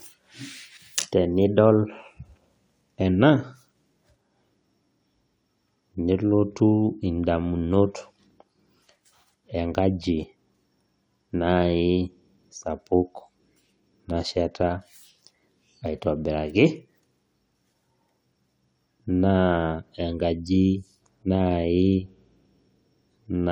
tenidol ena, nelotu indamunot enkaji naai sapuk nasheta aitobiraki. Naa enkaji naai